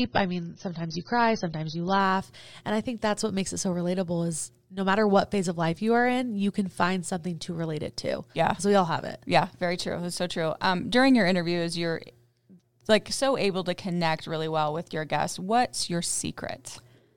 I mean, sometimes you cry, sometimes you laugh, and I think that's what makes it so relatable is no matter what phase of life you are in, you can find something to relate it to. Yeah. So we all have it. Yeah, very true. It's so true. Um, during your interviews, you're like so able to connect really well with your guests. What's your secret?